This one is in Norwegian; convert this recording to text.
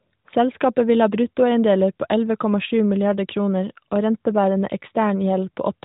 Selskapet vil ha bruttoeiendeler på 11,7 milliarder kroner og rentebærende ekstern gjeld på